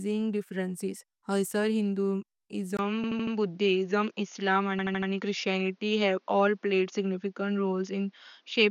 Differences reflect करता। हैसर Hinduism, Buddhism, इस्लाम, अनी ख्रिस्तियानिटी हे आल प्लेड सिग्निफिकंट रोलस इन